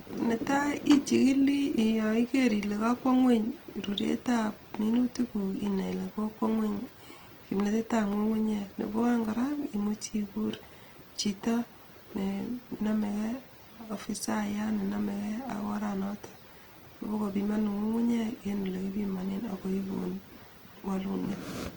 Netai ichikili ye kaiker kole kakwo ingweny ruretab minutikuk inai ile kokwo ingwony kimnatetab ngungunyek, nebo aeng kora imuch ikuur chito nenamekei afisiyat nenamekei ak oranatok ipokopimanun ngungunyek eng ole kipimanen akoi ipuun walunet.